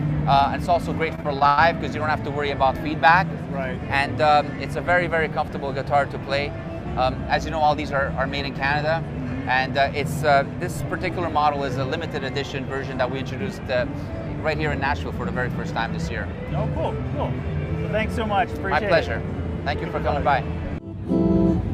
uh, it's also great for live because you don't have to worry about feedback. Right. And um, it's a very, very comfortable guitar to play. Um, as you know, all these are, are made in Canada. Mm-hmm. And uh, it's uh, this particular model is a limited edition version that we introduced uh, right here in Nashville for the very first time this year. Oh, cool, cool. Well, thanks so much. Appreciate My pleasure. It. Thank you Good for coming by.